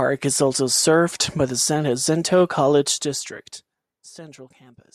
Park is also served by the San Jacinto College District, Central Campus.